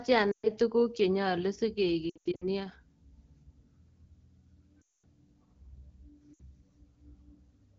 anai tuguk chenyolu sigeik engineer